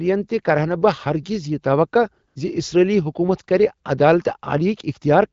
ورین تہِ كرہا نہٕ بہٕ ہرگز یہِ توقع زِ اسرٲیلی حكومت كرِ عدالت عالیہ ہكۍ اختِیار